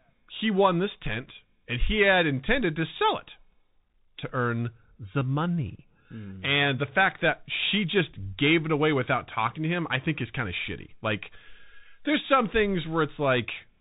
he won this tent and he had intended to sell it to earn the money. Mm. And the fact that she just gave it away without talking to him, I think is kind of shitty. Like, there's some things where it's like,